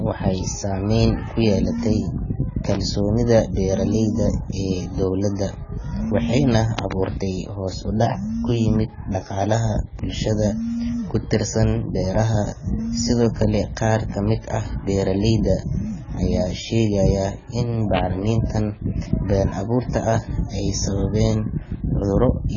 waxay saamayn ku yeelatay kalsoonida beeraleyda ee dowladda, waxayna abuurtay hoos u dhac ku yimid dhaqaalaha bulshadaas ku tiirsan beeraha. Sidoo kale, qaar ka mid ah beeraleyda ayaa sheegaya in bacriminta been abuurta ahi ay sababeen cudurro